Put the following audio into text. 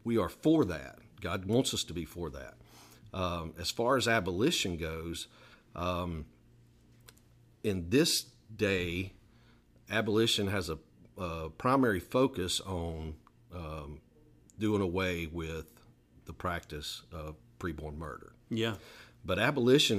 we are for that. God wants us to be for that. Um, as far as abolition goes, um, in this day, abolition has a, a primary focus on um, doing away with the practice of preborn murder. Yeah. But abolition